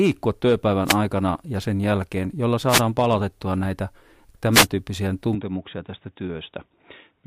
liikkua työpäivän aikana ja sen jälkeen, jolla saadaan palautettua näitä tämän tyyppisiä tuntemuksia tästä työstä.